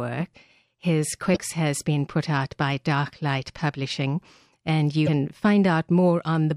work, his question marks has been put out by Darklight Publishing, and you can find out more on the